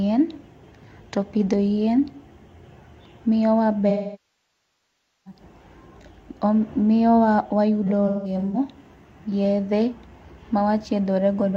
yien, to pidho yien miyowa ,miyowa wayudo olemo, yedhe ma wachiedhore godo